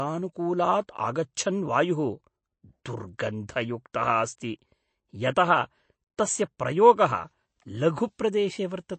वातानुकूलाद् आगच्छन् वायुः दुर्गन्धयुक्तः अस्ति यतः तस्य प्रयोगः लघुप्रदेशे वर्तते।